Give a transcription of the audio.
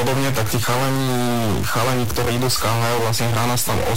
podobne, tak tí chalani, chalani ktorí idú z KHL, vlastne hrá nás tam